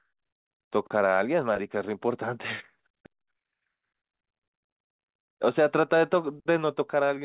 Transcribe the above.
tocar a alguien, marica, es re importante. O sea, trata de, to- de no tocar a